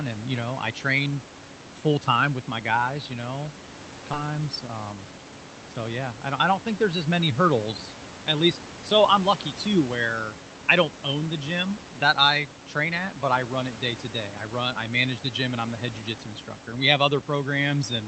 And, you know, I train full time with my guys, you know, a couple sometimes. Um, so yeah, I don't I don't think there's as many hurdles at least. So I'm lucky too where I don't own the gym that I train at, but I run it day to day. I run, I manage the gym, and I'm the head jujitsu instructor. And we have other programs, and